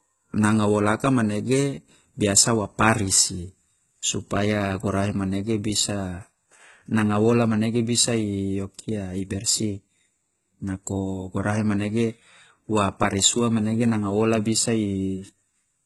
nanga wolaka manege biasa wa parisi supaya gorahe manege bisa nanga wola manege bisa kia i bersih, nako gorahe manege wa paris ua manege nanga wola bisa